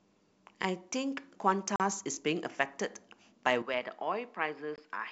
I think Qantas is being affected by where the oil prices are